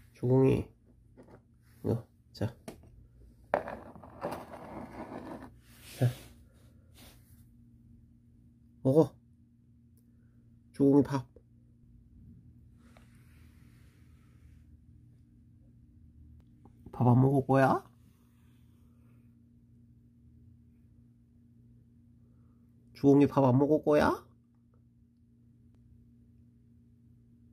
주공이 어, 자 자, 먹어. 조공이 밥. 밥안 먹을 거야? 주홍이 밥 안 먹을 거야?